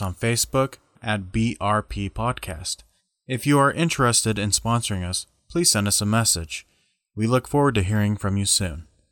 on Facebook at BRP Podcast. If you are interested in sponsoring us, please send us a message. We look forward to hearing from you soon.